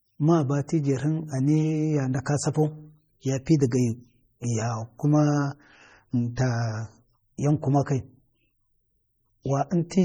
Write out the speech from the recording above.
ma ba ti jarhin ghani ya ndaka sapau ya pi daga ghi ya kumaa ta yan kumakai, wa U’nti